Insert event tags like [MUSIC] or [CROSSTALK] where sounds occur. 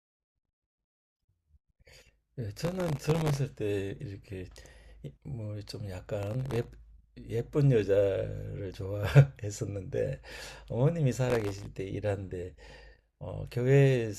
예, 저는 젊었을 때 이렇게 뭐 좀 약간 웹, 예쁜 여자를 [LAUGHS] 좋아했었는데 어머님이 살아계실 때 일하는데 어, 교회에서